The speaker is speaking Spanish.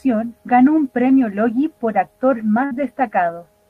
ganó un premio logie por actor más destacado.